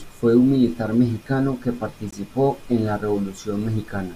fue un militar mexicano que participó en la Revolución mexicana.